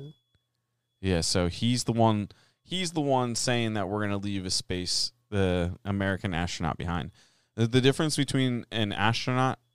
Yeah, so he's the one. He's the one saying that we're going to leave a space the American astronaut behind. The, the difference between an astronaut